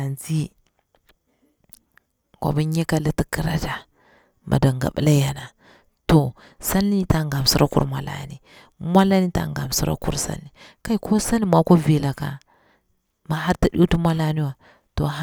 dang zi kwabi ka nika likati kirada mi dang ga bila yanang to salni ta gam msurakur molani mwolanni tang gam msurakur salni kai ko salni mwo kwa filaka mi har tadi wutu mwolaniwa to